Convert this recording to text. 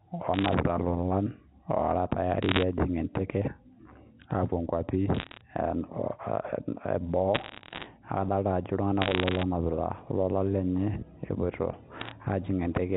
oo napita loolan ora tayari pee ejing enteke apuo nkwapii eboo adolita Ajo iltung'ana oo napita lolan lenye epuoito ajing